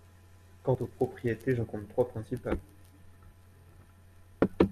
Quant aux priorités, j’en compte trois principales.